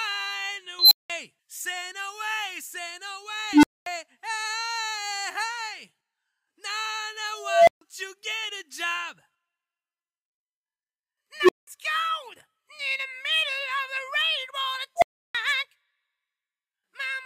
in a way. Send away, send away, hey, hey, hey. Now now, don't you get a job? Now it's cold! Need a